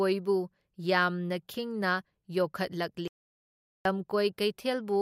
ꯂꯝꯀꯣꯢꯕꯨ ꯌꯥꯝꯅ ꯈꯤꯡꯅ ꯌꯣꯛꯈꯠꯂꯛꯂꯤ, ꯂꯝꯀꯣꯏ ꯀꯩꯊꯦꯜꯕꯨ